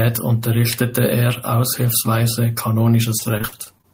unterrichtete er aushilfsweise Kanonisches Recht.